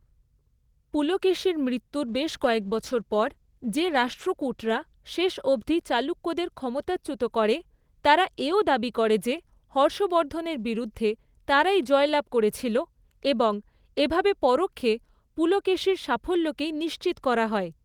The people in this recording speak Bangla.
পুলকেশীর মৃত্যুর বেশ কয়েক বছর পর যে রাষ্ট্রকূটরা শেষ অবধি চালুক্যদের ক্ষমতাচ্যুত করে, তারা এ ও দাবি করে যে হর্ষবর্ধনের বিরুদ্ধে তারাই জয়লাভ করেছিল, এবং এভাবে পরোক্ষে পুলকেশীর সাফল্যকেই নিশ্চিত করা হয়।